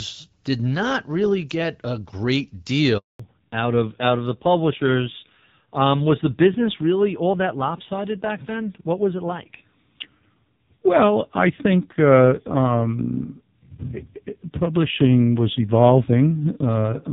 did not really get a great deal out of out of the publishers um, was the business really all that lopsided back then? What was it like? Well, I think uh, um, it, it, publishing was evolving. Uh,